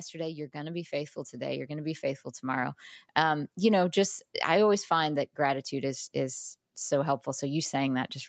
yesterday. You're going to be faithful today. You're going to be faithful tomorrow. Um, you know, just I always find that gratitude is is so helpful. So you saying that just